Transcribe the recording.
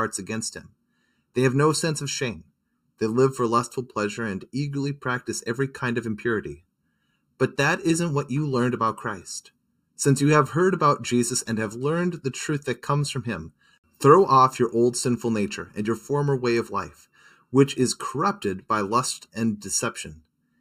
hearts against Him. They have no sense of shame. They live for lustful pleasure and eagerly practice every kind of impurity. But that isn't what you learned about Christ. Since you have heard about Jesus and have learned the truth that comes from him, throw off your old sinful nature and your former way of life, which is corrupted by lust and deception.